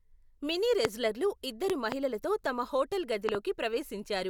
Mini రెజ్లర్లు ఇద్దరు మహిళలతో తమ హోటల్ గదిలోకి ప్రవేశించారు.